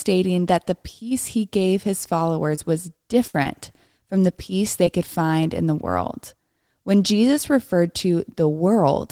stating that the peace he gave his followers was different from the peace they could find in the world. When Jesus referred to the world,